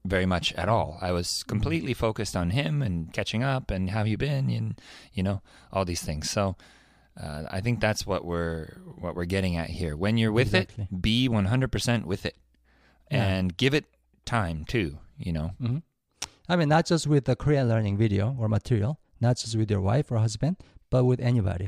very much at all. I was completely focused on him and catching up and how you been and you know all these things. So uh, I think that's what we're what we're getting at here. When you're with exactly. it, be 100% with it, yeah. and give it time too. You know, mm-hmm. I mean, not just with the Korean learning video or material, not just with your wife or husband, but with anybody,